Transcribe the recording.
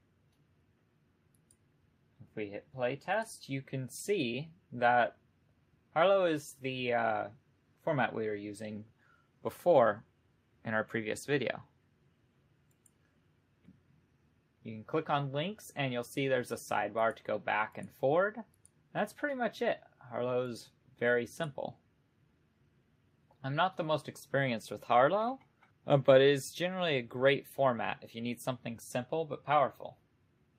we hit playtest, you can see that Harlowe is the uh, format we were using before in our previous video. You can click on links and you'll see there's a sidebar to go back and forward. That's pretty much it. Harlowe's very simple. I'm not the most experienced with Harlowe, uh, but it is generally a great format if you need something simple but powerful.